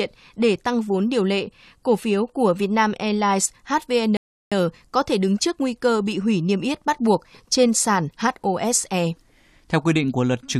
để tăng vốn điều lệ, cổ phiếu của Vietnam Airlines HVN có thể đứng trước nguy cơ bị hủy niêm yết bắt buộc trên sàn HOSE. Theo quy định của luật chứng